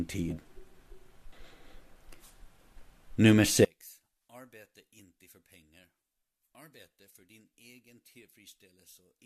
tid. Nummer 6. Arbeta inte för pengar. Arbete för din egen tillfredsställelse och